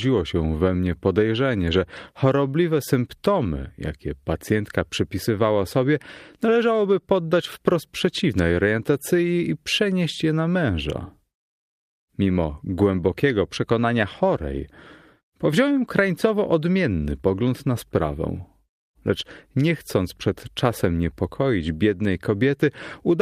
się we mnie podejrzenie, że chorobliwe symptomy, jakie pacjentka przypisywała sobie, należałoby poddać wprost przeciwnej orientacji i przenieść je na męża. Mimo głębokiego przekonania chorej, powziąłem krańcowo odmienny pogląd na sprawę. Lecz nie chcąc przed czasem niepokoić biednej kobiety,